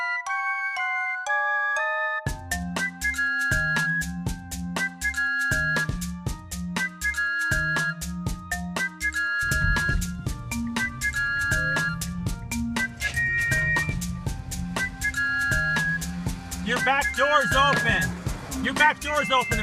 Your back door's open. Your back door's open